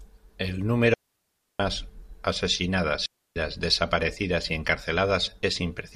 El número personas asesinadas, heridas, desaparecidas y encarceladas es impreciso.